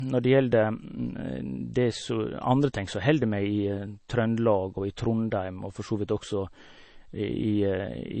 Når det gjelder det som andre ting som holder meg i Trøndelag og i Trondheim og forsåvidt også i i